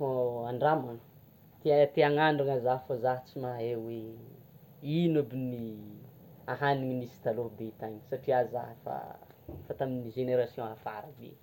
handramana, tegna te hanandrana za fa za tsy mahay hoe: ino aby ny ahanina nisy taloha be tagny satria za efa, efa tamin'ny génération afara aty.